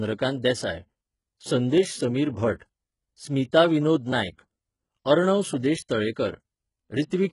Chandrakant Desai, Sandesh Sameer Bhat, Smita Vinod Naik, Arnav Sudesh Talekar, Ritvik